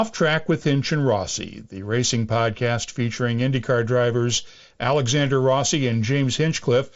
Track with Hinch and Rossi, the racing podcast featuring IndyCar drivers Alexander Rossi and James Hinchcliffe,